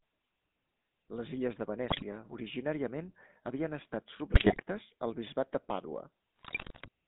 Les illes de Venècia originàriament havien estat subjectes al bisbat de Pàdua.